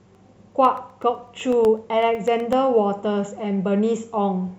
Kwa Geok Choo Alexander Wolters and Bernice Ong